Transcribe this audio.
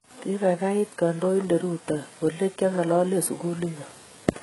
Kibaibait kandoindet Ruto olekiangalale sikuli nyo.